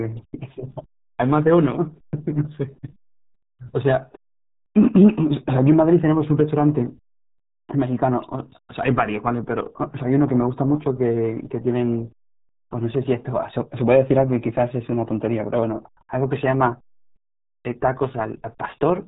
Hay más de uno. No sé. O sea, o sea, aquí en Madrid tenemos un restaurante mexicano. O o sea, hay varios, ¿vale? Pero o sea, hay uno que me gusta mucho que, que tienen. Pues no sé si esto se, se puede decir algo que quizás es una tontería, pero bueno. Algo que se llama eh, tacos al, al pastor,